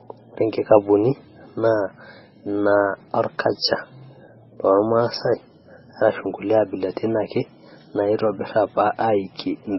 ore nkikabuni naa inorkacha lormaasay arashu nkulie abilaritin ake naitobirr aikie